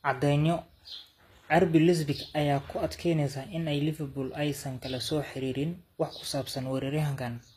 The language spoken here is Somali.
(Cadceedo) RB Leipzig ayaa ku adkeysaneysa in Liverpool aysan kala soo xiriirin wax ku saabsan weeraryahanka